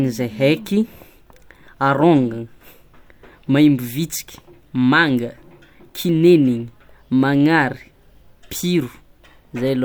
heky: arongana, maimbovitsiky, manga, kineniny, magnary, piro zay